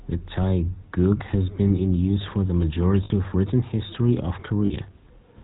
The taegeuk has been in use for the majority of written history of Korea.